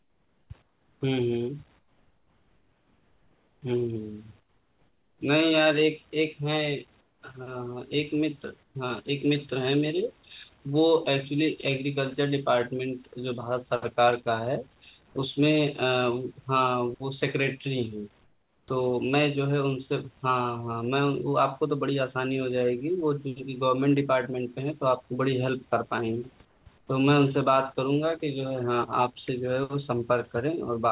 हम्म हम्म हम्म नहीं यार एक एक है हाँ एक मित्र हाँ एक मित्र है मेरे वो एक्चुअली एग्रीकल्चर डिपार्टमेंट जो भारत सरकार का है उसमें अ, हाँ वो सेक्रेटरी हैं तो मैं जो है उनसे हाँ हाँ मैं वो आपको तो बड़ी आसानी हो जाएगी वो चूंकि गवर्नमेंट डिपार्टमेंट पे है तो आपको बड़ी हेल्प कर पाएंगे तो मैं उनसे बात करूंगा कि जो है हाँ आपसे जो है वो संपर्क करें और